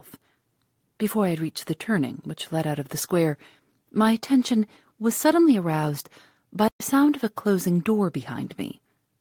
Before I had reached the turning which led out of the square, my attention was suddenly aroused by sound of a closing door behind me.